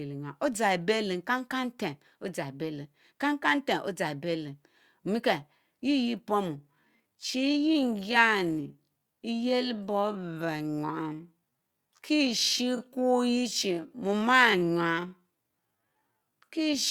lie nyam; odzan Ɛ'beh lén kangkang nten, odza Ɛ'béh lén, kangkang nten odzana Ɛbelen omeke? Ye ye Ɛ'pomu chi Ɛ'yen yan; Ɛyelie bom abeh béy nyam; kie Ɛshieh Ɛkwoyie chie mom ehh Ɛnyam, kie